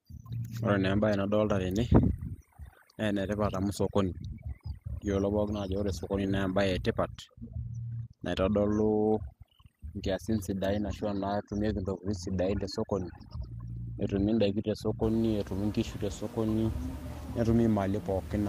ore naa embaye nadolita rene naa enetipat amu sokoni kiyiolo pookin ajo ore sokoni naa embaye etipat naitodolu inkiasin sidain ashua naatumieki intokitin sidain tesokoni etumi indaiki te sokoni etumi inkishu te sokoni netumi imali pookin